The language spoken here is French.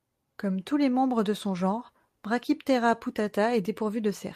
Comme tous les membres de son genre, Brachyptera putata est dépourvu de cerques.